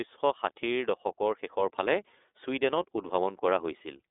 ৰ দশকৰ শেষৰ ফালে চুইডেনত উদ্ভাৱন কৰা হৈছিল।